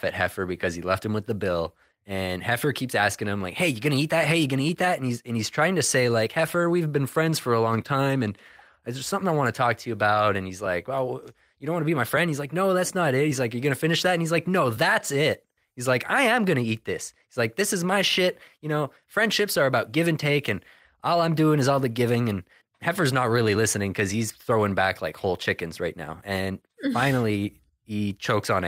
at Heffer because he left him with the bill, and Heffer keeps asking him like, "Hey, you gonna eat that? Hey, you gonna eat that?" And he's and he's trying to say like, "Heffer, we've been friends for a long time, and is there something I want to talk to you about? And he's like, well, you don't want to be my friend. He's like, no, that's not it. He's like, you're going to finish that? And he's like, no, that's it. He's like, I am going to eat this. He's like, this is my shit. You know, friendships are about give and take. And all I'm doing is all the giving. And Heffer's not really listening because he's throwing back like whole chickens right now. And finally, he chokes on